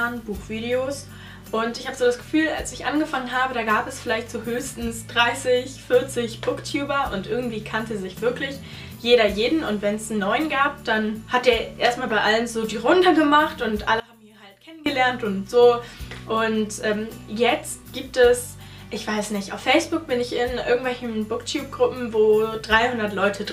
Jahren Buchvideos und ich habe so das Gefühl, als ich angefangen habe, da gab es vielleicht so höchstens 30, 40 Booktuber und irgendwie kannte sich wirklich jeder jeden. Und wenn es einen neuen gab, dann hat der erstmal bei allen so die Runde gemacht und alle haben ihn halt kennengelernt und so. Und ähm, jetzt gibt es, ich weiß nicht, auf Facebook bin ich in irgendwelchen Booktube-Gruppen, wo 300 Leute